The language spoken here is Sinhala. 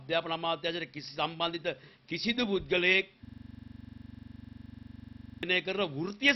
අධ්‍යාපන අමාත්‍යවරයා කිසි සම්බන්ධිත කිසිදු පුද්ගලයෙක් නියෝජනය කරන වෘත්තීය